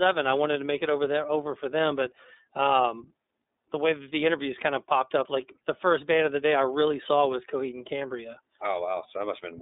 seven, I wanted to make it over there over for them, but um, the way that the interviews kind of popped up, like the first band of the day I really saw was Coheed and Cambria. Oh wow, so that must have been